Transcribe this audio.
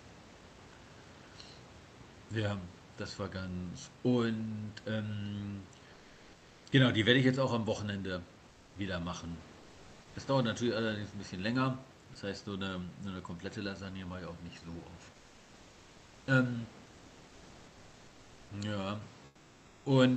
Ja, das war ganz. Und ähm, genau, die werde ich jetzt auch am Wochenende wieder machen. Das dauert natürlich allerdings ein bisschen länger. Das heißt, so eine, so eine komplette Lasagne mache ich auch nicht so oft. Ähm, ja. Und,